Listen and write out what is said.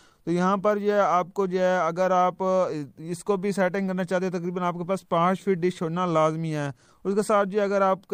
تو یہاں پر جو ہے آپ کو جو ہے اگر آپ اس کو بھی سیٹنگ کرنا چاہتے ہیں تقریباً آپ کے پاس پانچ فٹ ڈش ہونا لازمی ہے اس کے ساتھ جو اگر آپ کے